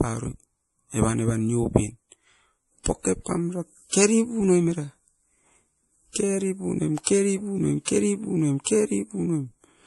poim. Pokepam keri punoim era, keri punoim